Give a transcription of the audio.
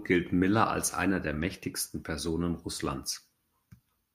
gilt Miller als einer der mächtigsten Personen Russlands.